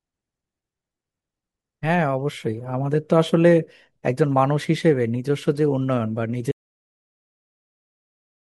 হ্যাঁ অবশ্যই আমাদের তো আসলে একজন মানুষ হিসেবে নিজস্ব যে উন্নয়ন বা নিজের শেখা